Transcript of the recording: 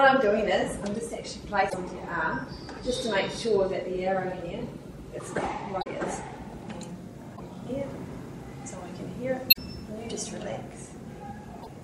I'm doing is, I'm just actually placing onto your arm, just to make sure that the arrow here, it's right is. And here, so I can hear it. And you just relax.